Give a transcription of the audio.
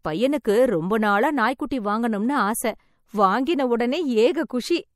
பையனுக்கு ரொம்ப நாளா நாய் குட்டி வாங்கணும்னு ஆசை, வாங்கின ஒடனே ஏக குஷி.